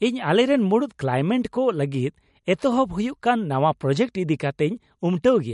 ᱤᱧ ᱟᱞᱮᱨᱮᱱ ᱢᱩᱬᱩᱫ ᱠᱚᱞᱟᱭᱢᱮᱱᱴ ᱠᱚ ᱞᱟᱹᱜᱤᱫ ᱮᱛᱚᱦᱚᱵ ᱦᱩᱭᱩᱜ ᱠᱟᱱ ᱱᱟᱣᱟ ᱯᱨᱳᱡᱮᱠᱴ ᱤᱫᱤ ᱠᱟᱛᱮᱧ ᱩᱢᱴᱟᱹᱣ